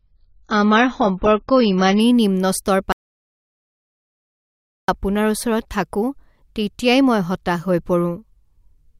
আমাৰ সম্পৰ্ক ইমানেই নিম্ন স্তৰ আপোনাৰ ওচৰত থাকোঁ তেতিয়াই মই হতাশ হৈ পৰোঁ।